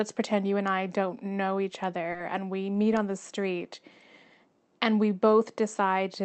Let's pretend you and I don't know each other and we meet on the street and we both decide